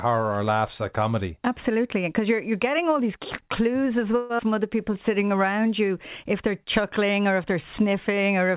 horror or laughs at comedy. Absolutely, because you're you're getting all these clues as well from other people sitting around you if they're chuckling or if they're sniffing or